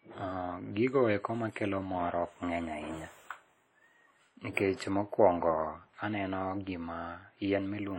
uuh gigo eko makelo mor ok ng'eny ainya. Nikech mokwongo aneno gima yien miluongo